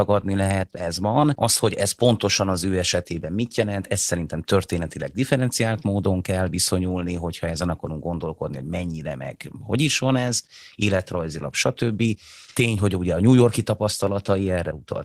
tagadni lehet, ez van. Az, hogy ez pontosan az ő esetében mit jelent, ez szerintem történetileg differenciált módon kell viszonyulni, hogyha ezen akarunk gondolkodni, hogy mennyire meg, hogy is van ez, életrajzilag, stb. Tény, hogy ugye a New Yorki tapasztalatai, erre utalta